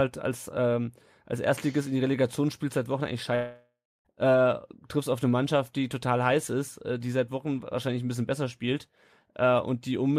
halt als, ähm, als Erstliges in die Relegation, spielst seit Wochen eigentlich scheiße. Äh, triffst auf eine Mannschaft, die total heiß ist, äh, die seit Wochen wahrscheinlich ein bisschen besser spielt äh, und die